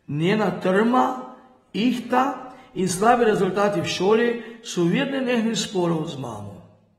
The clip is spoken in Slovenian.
Njena trma, ihta in slabi rezultati v šoli so vir nenehnih sporov z mamo.